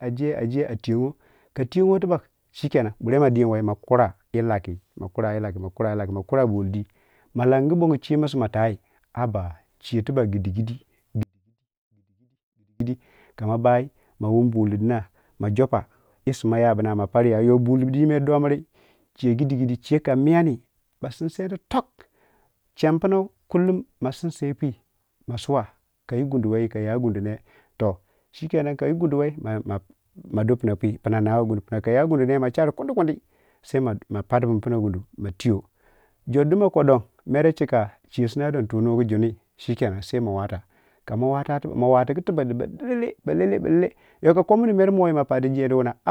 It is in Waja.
aje ajee a tweyawo ka tweyogoyi tibak sheikanan burrei ma din wei mo kura yii lakki ma kura yii lakki ma kura yii lakki ma kura yii lakki ma kura yii lakki ma kura buldi ma langu bongo chiyemei simatai chiyei tibak gidi, gidi gidi kama bai ma wun buldina ma jopa yi simayabana ma parya yo buldi mere damiri chuyei gidi gidi ka miyani ba sinsaini tok chempinau masuwa kullum ma sinsaipu ma suwa kai gundu wei ka ya gundu ne toh shikenan kei gundu wei ma dupina pye fina nawai gundu pimnai koya gundune ma shari kundi kundi sai ma parman pina gundu ma tweyo jordu ma kodan mera shikka chiyei sina don toh nugu junu, shikenan sai mawata kamawatai mawatugu tibak ma bagu balelei balele balele yo ka komini mero mou mofardu jedi wuna